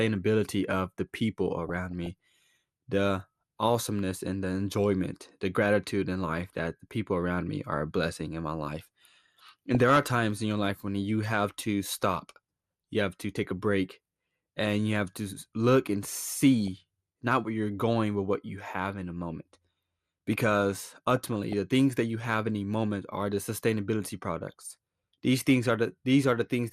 sustainability of the people around me, the awesomeness and the enjoyment, the gratitude in life that the people around me are a blessing in my life. And there are times in your life when you have to stop, you have to take a break, and you have to look and see not where you're going, but what you have in a moment because ultimately the things that you have in a moment are the sustainability products. These things are the these are the things